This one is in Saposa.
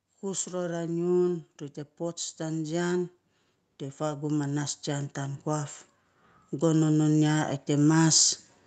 kus rora nyiun, te pots tan jian ri te fagum a nas jian tan guaf, gonon non ya ai te maas,